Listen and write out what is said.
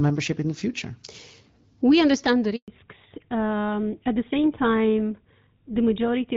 membership in the future. We understand the risks. Um, at the same time, the majority